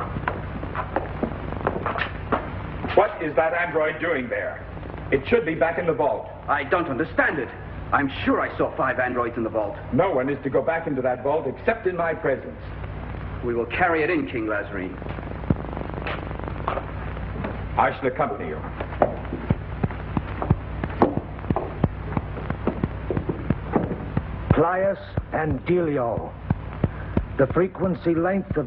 What is that android doing there? It should be back in the vault. I don't understand it. I'm sure I saw five androids in the vault. No one is to go back into that vault except in my presence. We will carry it in, King Lazarine. I shall accompany you. Plius and Delio. The frequency length of